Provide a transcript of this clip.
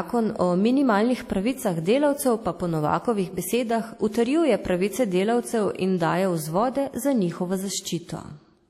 Zakon o minimalnih pravicah delavcev pa po Novakovih besedah utrjuje pravice delavcev in daje vzvode za njihovo zaščito.